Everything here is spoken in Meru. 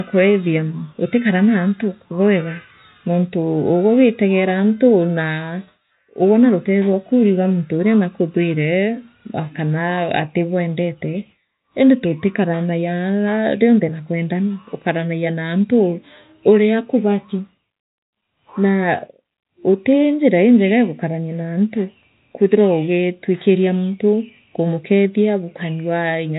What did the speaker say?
kuethia utikara naantu bwega noontu ugwe wiitegere antu naa ugwe na rutere rwaku uriuga muntu uria naakuthwinee kana atikwendete indi tutikaranagia rionthe na kwendana tukaranagia naantu uria kubati naa uti njira injeega ya gukarania naantu kwithirwa ugi ugitwikiria muntu kumukethia bukanyua nya